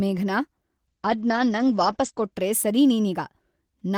ಮೇಘನಾ, ಅದ್ನ ನಂಗ್ ವಾಪಸ್ ಕೊಟ್ರೇ ಸರಿ ನೀನೀಗ.